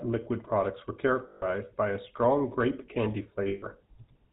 liquid products were characterized by a strong grape candy flavor.